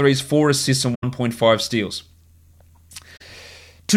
threes, four assists, and 1.5 steals? Two